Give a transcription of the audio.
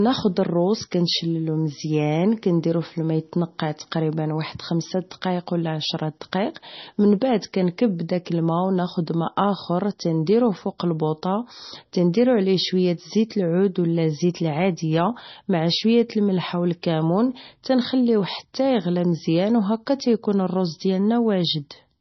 كناخد الروز كلشي مزيان كنديروه في الماء يتنقع تقريبا 5 دقائق ولا 10 دقايق من بعد نكب ذاك الماء وناخذ ماء اخر نديره فوق البوطا تنديرو عليه شوية زيت العود ولا الزيت العادي مع شوية الملح والكمون ونخليوه حتى يغلى مزيان وهاكا تيكون الروز ديالنا واجد